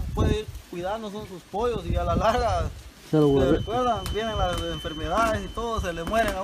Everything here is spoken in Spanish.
puede ir cuidando son sus pollos y a la larga se lo recuerdan, vienen las enfermedades y todo, se le mueren a